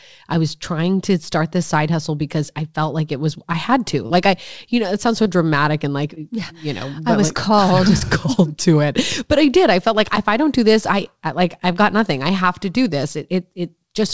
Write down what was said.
I was trying to start this side hustle because I felt like it was, I had to. Like, I, you know, it sounds so dramatic and like, you know, I was like, called. I was called to it. But I did. I felt like if I don't do this, I, like, I've got nothing. I have to do this. It, it, it just